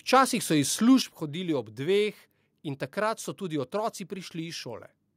Včasih so iz služb hodili ob dveh in takrat so tudi otroci prišli iz šole.